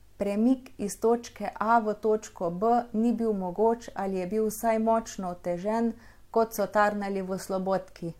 Premik iz točke A v točko B ni bil mogoč ali je bil vsaj močno otežen, kot so tarnali v Slobodki.